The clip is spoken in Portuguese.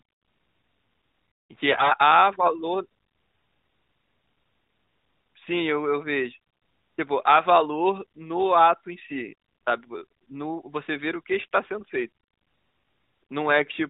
Que há, há valor, sim, eu, eu vejo. Tipo, há valor no ato em si, sabe? No, você ver o que está sendo feito. Não é que,